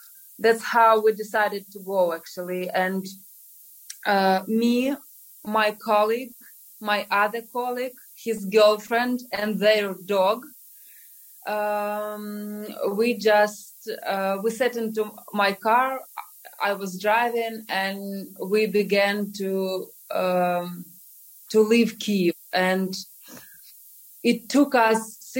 that's how we decided to go actually. And uh, me, my colleague, my other colleague, his girlfriend, and their dog. Um, we just uh, we sat into my car. I was driving, and we began to um, to leave Kiev. And it took us